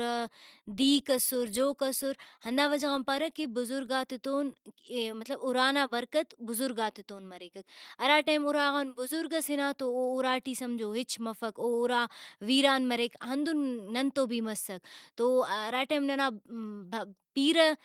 دیرک اسر جوک اسر ہندا وجہ غان پارہ کہ بزرگاتتون (voice) مطلب اُرا نا برکت بزرگاتتون مریک ہرا ٹائم اُراغان بزرگ ئس ہنا تو او اُرا ٹی سمجھو ہچ مفک او اُرا ویران مریک ہندن نن تو بھی مسک تو ہرا ٹائم (voice)پیرہ